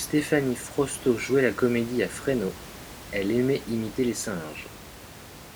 Stephanie Frausto jouait la comédie à Fresno elle aimait imiter les singes.